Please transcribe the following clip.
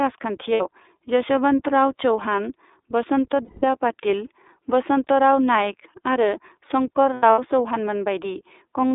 राजखान्थिआव यशवन्तराव च'व्हाण, वसन्तदादा पाटिल, वसन्तराव नाइक आरो शंकरराव च'व्हाणमोनबायदि